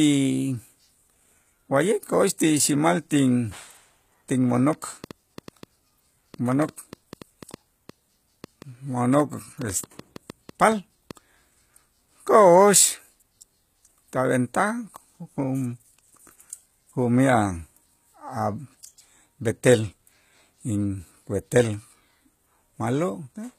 wa'ye' ko'ox ti xi'mal tin- tinmo'nok mo'nok- mo'nok es paal, ko'ox tab'entaj jo'-jo'mij a'-a' b'etel inwetel ma'lo'